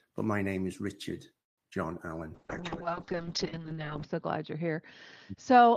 but my name is Richard John Allen. Actually, well, welcome to In the Know. I'm so glad you're here. So